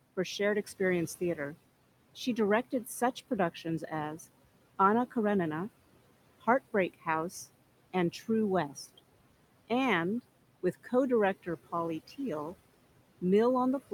for Shared Experience Theater, she directed such productions as Anna Karenina, Heartbreak House, and True West, and with co director Polly Teale, Mill on the